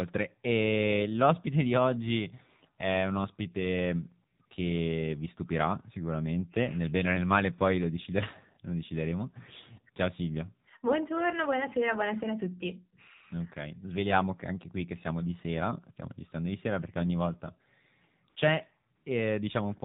oltre. E l'ospite di oggi è un ospite che vi stupirà sicuramente, nel bene o nel male poi lo, decider- lo decideremo. Ciao Silvia. Buongiorno, buonasera, buonasera a tutti. Ok, sveliamo che anche qui che siamo di sera, stiamo registrando di sera perché ogni volta c'è, eh, diciamo, un